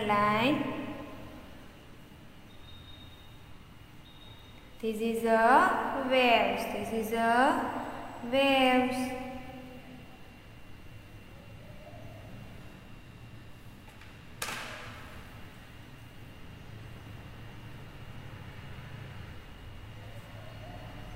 line. This is a waves. This is a waves.